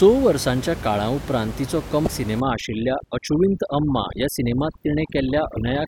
वर्सांच्या काळा उपरांत तिचो कमबॅक सिनेमा आशिल्ल्या अचुविंत अम्मा ह्या सिनेमांत तिणें केल्ल्या अभिनया